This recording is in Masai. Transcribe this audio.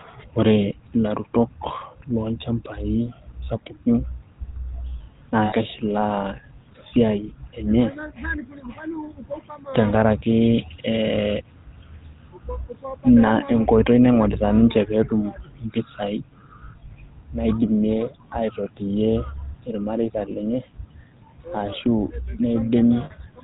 ore ilarutok loolchampai sapukin naa keshilaa esiai enye tenkaraki, ee ina enkoitoi naing'orita ninche pee etum impisai naidimie aitotiyie ilmareita lenye ashu neidim